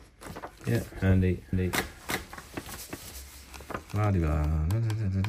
Yeah, handy. La di blah.